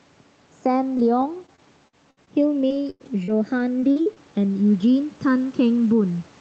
Sam Leong Hilmi Johandi and Eugene Tan Kheng Boon